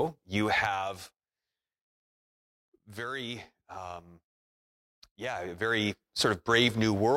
you have very, um, yeah, very sort of brave new world